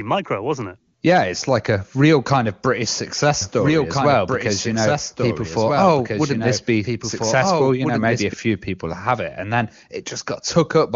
Micro, wasn't it? Yeah, it's like a real kind of British success story as well, because, you know, people thought, oh, wouldn't this be successful? You know, maybe a few people have it. And then it just got took up